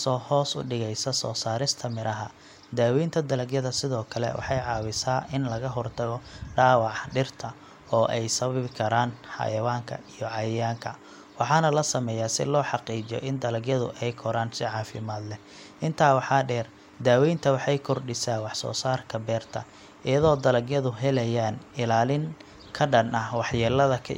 hoos u dhigaysa soo saarista miraha. Daaweynta dalagyada sidoo kale waxay caawisaa in laga hortago dhaawaca dhirta ee ay sababi karaan xayawaanka iyo cayayaanka, waxaana la sameeyaa si loo xaqiijiyo in dalagyadu ay koraan si caafimaad leh. Intaa waxaa dheer, daaweynta waxay kordhisaa wax soo saarka beerta, iyadoo dalagyadu helayaan ilaalin ka dhan ah waxyeellada ka